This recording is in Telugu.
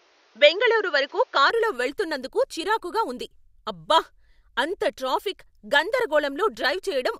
బెంగళూరు వరకు కారులో వెళ్తునందుకు చిరాకుగా ఉంది, అబ్బా! అంత ట్రాఫిక్, గందరగోళంలో డ్రైవ్ చెయ్యడం